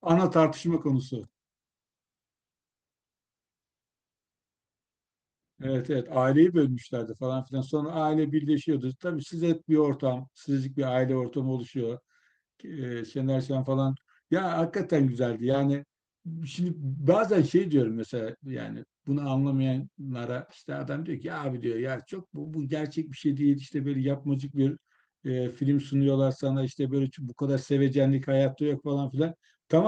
ana tartışma konusu. Evet, evet. Aileyi bölmüşlerdi falan filan. Sonra aile birleşiyordu. Tabii siz et bir ortam, sizlik bir aile ortamı oluşuyor. e, Şener Şen falan. Ya hakikaten güzeldi. Yani şimdi bazen şey diyorum mesela yani bunu anlamayanlara işte adam diyor ki "Ya abi diyor ya çok bu, bu gerçek bir şey değil. işte böyle yapmacık bir e, film sunuyorlar sana işte böyle bu kadar sevecenlik hayatta yok falan filan. Tamam